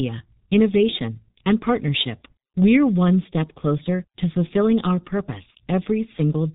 innovation, and partnership, we're one step closer to fulfilling our purpose every single